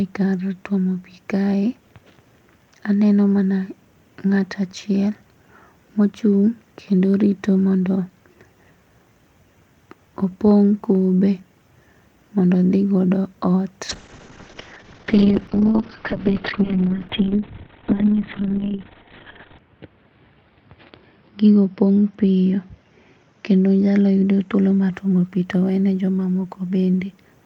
e kar tumo pii kae, aneno mana ng'ato achiel mochung' kendo rito mondo opong' kube mondo odhigodo ot. Pii wuok ka bet ng'eny matin manyisoni gigopong' piyo kendo nyalo yudo thuolo mar tuomo pii towene jomamoko bende